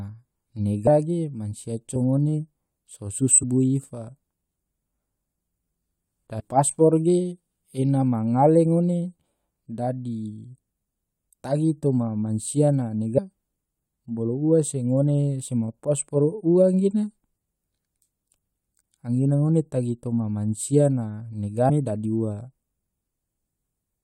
negara ge mansia coho ngone so susu bui ifa, dadi paspor ge ena ma ngale ngone dadi tagi toma mansia na negara, bolo ua se ngone sema paspor ua gena, angge ngone tagi toma mansia na negara me dadi ua.